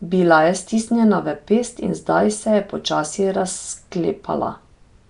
Bila je stisnjena v pest in zdaj se je počasi razklepala.